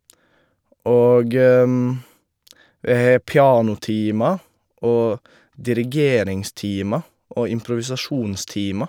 Og vi har pianotimer og dirigeringstimer og improvisasjonstimer.